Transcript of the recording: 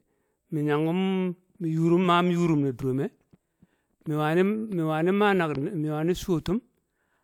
mam nyanku̱m me̱ yu̱ru̱m. mi̱ mam yu̱ru̱m ne̱ du̱re̱ me̱ wani maa naki̱n, mi wani̱ sho̱ tu̱m.